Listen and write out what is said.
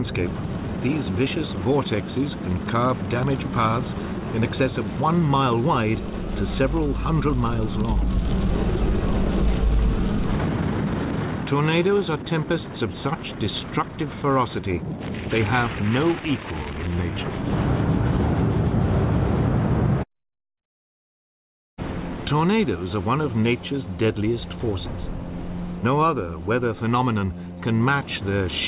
landscape, these vicious vortexes can carve damaged paths in excess of one mile wide to several hundred miles long. Tornadoes are tempests of such destructive ferocity, they have no equal in nature. Tornadoes are one of nature's deadliest forces. No other weather phenomenon can match their